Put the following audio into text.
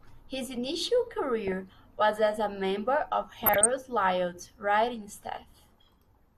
His initial career was as a member of Harold Lloyd's writing staff.